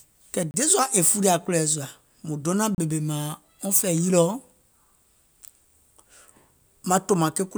kɛ̀ dièsua è fuliȧ kùlɛ̀ɛ sùà, mùŋ donȧŋ ɓèmè mȧȧŋ wɔŋ fɛ̀ì yiliɔ̀ maŋ tòmȧŋ ke